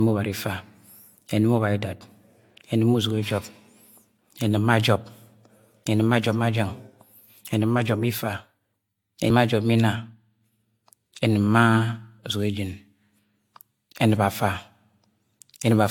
ubarifa, ẹntip ma ubaidad, enṫp ma uzuge jọp, enṫma jọp, enṫp ma jọp ma jẹng, ẹnṫp ma jọp ma ifa, ẹnṫp ma uzuge jin, enṫp afa, enṫp